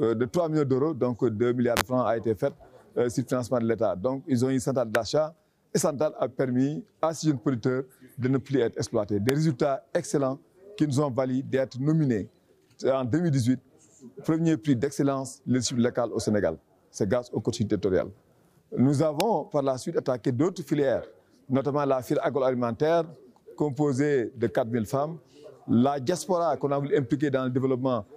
euh, de 3 millions d'euros, donc 2 milliards de francs a été fait euh, sur le financement de l'État. Donc ils ont eu une centrale d'achat et centrale a permis à ces jeunes producteurs de ne plus être exploités. Des résultats excellents qui nous ont valu d'être nominés en 2018, premier prix d'excellence leadership local au Sénégal. C'est grâce au coaching territorial. Nous avons par la suite attaqué d'autres filières, notamment la filière agroalimentaire composée de 4000 femmes, la diaspora qu'on a voulu impliquer dans le développement